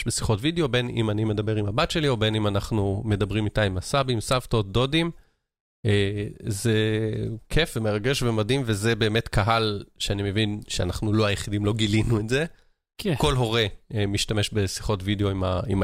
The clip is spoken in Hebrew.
בשיחות וידאו, בין אם אני מדבר עם הבת שלי, או בין אם אנחנו מדברים איתה עם הסבים, סבתות, דודים. זה כיף ומרגש ומדהים, וזה באמת קהל שאני מבין שאנחנו לא היחידים, לא גילינו את זה. כן. כל הורה משתמש בשיחות וידאו עם, ה, עם